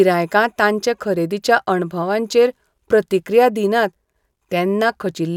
गिरायकां तांचे खरेदीच्या अणभवांचेर प्रतिक्रिया दिनात तेन्ना खचिल्लेवरी